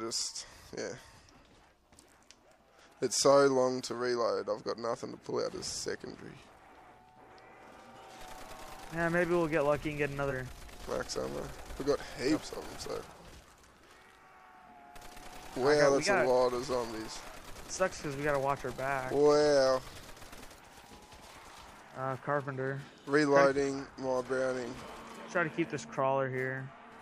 just, yeah. It's so long to reload. I've got nothing to pull out as secondary. Yeah, maybe we'll get lucky and get another... Max ammo. We've got heaps of them, so... Wow, okay, that's a lot of zombies. It sucks because we gotta watch our back. Wow. Uh, carpenter. Reloading while browning. Try to keep this crawler here.